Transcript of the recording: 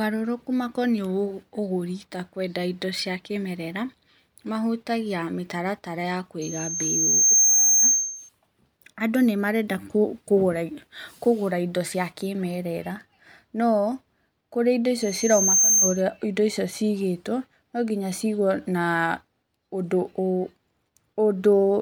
Mogarũrũku makoniĩ ũgũri ta kwenda indo cia kĩĩmerera mahutagia mĩtaratara ya kũiga mbei ũũ; ũkoraga andũ nĩ marenda kũgũra indo cia kĩmerera no kũrĩa indo ciroima kana ũrĩa indo icio cigĩtwo no nginya cigwo na ũndũ, ũndũ,